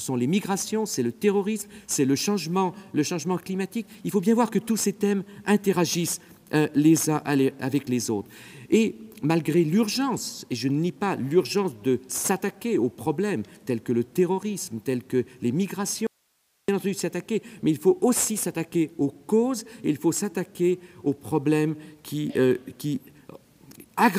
sont les migrations, c'est le terrorisme, c'est le changement, le changement climatique. Il faut bien voir que tous ces thèmes interagissent les uns avec les autres. Et malgré l'urgence, et je ne nie pas l'urgence de s'attaquer aux problèmes tels que le terrorisme, tels que les migrations, bien entendu s'attaquer, mais il faut aussi s'attaquer aux causes et il faut s'attaquer aux problèmes qui, euh, qui